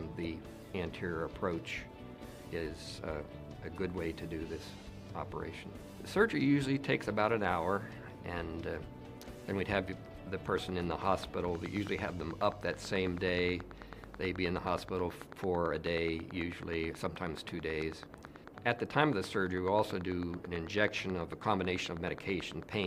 the anterior approach is uh, a good way to do this operation. The surgery usually takes about an hour, and uh, then we'd have the person in the hospital. We usually have them up that same day. They'd be in the hospital for a day, usually, sometimes two days. At the time of the surgery, we also do an injection of a combination of medication, pain